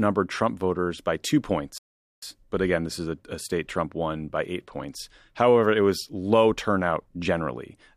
outnumbered Trump voters by two points. But again, this is a, a, state Trump won by eight points. However, it was low turnout generally.